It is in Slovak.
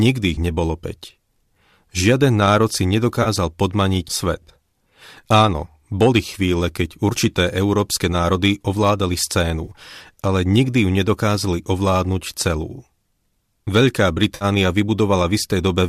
Nikdy ich nebolo päť. Žiaden národ si nedokázal podmaniť svet. Áno, boli chvíle, keď určité európske národy ovládali scénu, ale nikdy ju nedokázali ovládnuť celú. Veľká Británia vybudovala v istej dobe